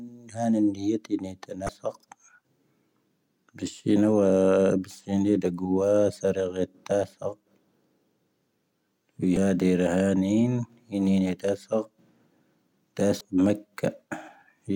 ⵀⴰⵏ ⵉⵏⴷⵀⵉⵢⴰⵜⵉⵏⴰ ⵉⵜⴰⵏⴰⵙⴰⴽ. ⴱⵉⵙⵀⵉⵏⵡⴰ ⴱⵉⵙⵀⵉⵏ ⵍⵉ ⴷⴰⴳⵡⴰ ⵙⴰⵔⴰⴳⵀⴰ ⵜⴰⵙⴰⴰⴽ. ⴱⵉⵀⴰ ⴷⵀⵉⵔⵀⴰⵏⵉⵏ ⵉⵏⵉⵏⴰ ⵉⵜⴰⵙⴰⴽ. ⵜⴰⵙⴰⴰⴽ ⵎⴰⴽⴽⴰ.